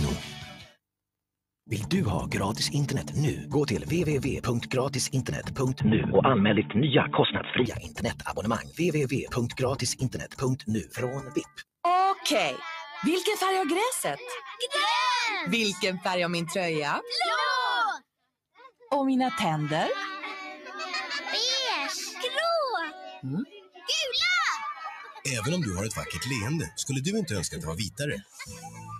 Vill du ha gratis internet nu? Gå till www.gratisinternet.nu och anmäl ditt nya kostnadsfria internetabonnemang. www.gratisinternet.nu från VIP. Okej, okay. vilken färg har gräset? Grön! Vilken färg har min tröja? Blå! Och mina tänder? Beige! Grå! Mm. Gula! Även om du har ett vackert leende skulle du inte önska att det var vitare?